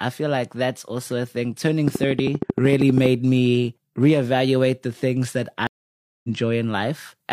I feel like that's also a thing. Turning 30 really made me reevaluate the things that I enjoy in life.